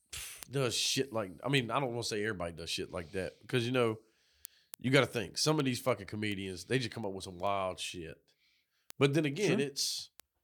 does shit like I mean, I don't want to say everybody does shit like that because you know, you got to think some of these fucking comedians they just come up with some wild shit. But then again, sure. it's